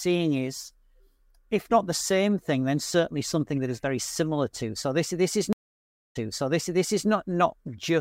seeing is, if not the same thing, then certainly something that is very similar to. So this this is not not just